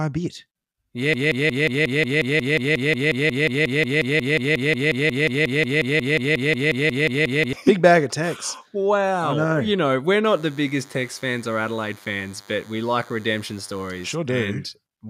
a bit. Yeah, big bag of Tex. Wow. Know. You know, we're not the biggest Tex fans or Adelaide fans, but we like redemption stories. Sure do. And